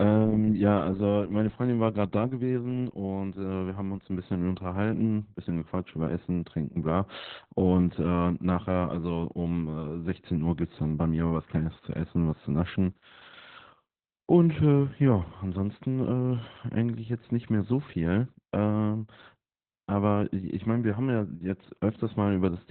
Ähm, ja, also meine Freundin war gerade da gewesen und äh, wir haben uns ein bisschen unterhalten, bisschen gequatscht über Essen, Trinken, bla. Und äh, nachher, also um äh, 16 Uhr gibt's dann bei mir was Kleines zu essen, was zu naschen. Und äh, ja, ansonsten äh, eigentlich jetzt nicht mehr so viel. Ähm, Aber ich, ich meine, wir haben ja jetzt öfters mal über das